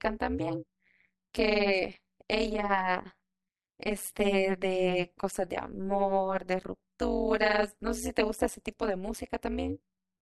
también, que ella, este, de cosas de amor, de rupturas, no sé si te gusta ese tipo de música también.